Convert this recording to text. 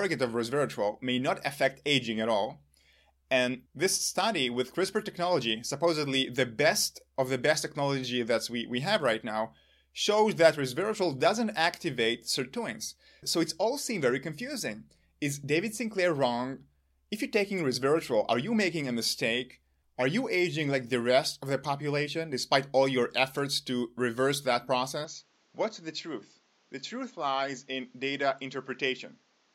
target of resveratrol, may not affect aging at all. And this study with CRISPR technology, supposedly the best of the best technology that we, we have right now, shows that resveratrol doesn't activate sirtuins. So it's all seemed very confusing. Is David Sinclair wrong? If you're taking resveratrol, are you making a mistake? Are you aging like the rest of the population despite all your efforts to reverse that process? What's the truth? The truth lies in data interpretation.